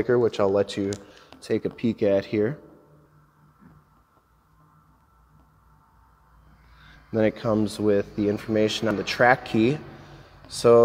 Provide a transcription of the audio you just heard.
which I'll let you take a peek at here. then it comes with the information on the track key, so